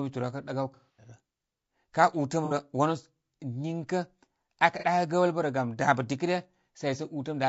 yuturu akə' ga'w rə. Ka' ūtəm tə wanu niŋkə akə ɗakə, gəbəl bə gam dabə da' dikəryə sai sə utəm dda'